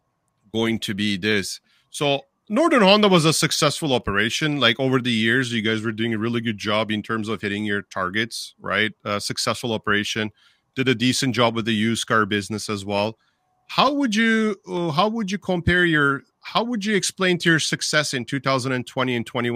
going to be this. So Northern Honda was a successful operation. Like over the years, you guys were doing a really good job in terms of hitting your targets, right? successful operation. Did a decent job with the used car business as well. How would you uh, how would you compare your how would you explain to your success in 2020 and 21